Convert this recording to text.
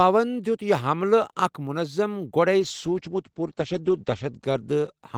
ژنہواوَن دِیُت یہِ حملہٕ 'اکھ منظم، گۄڈٕے سوٗنٛچھ مُت پرتشدد دہشت گرد